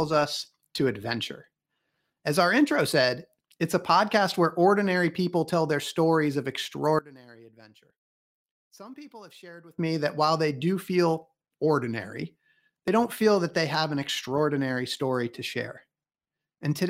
us to adventure. As our intro said, it's a podcast where ordinary people tell their stories of extraordinary adventure. Some people have shared with me that while they do feel ordinary, they don't feel that they have an extraordinary story to share. And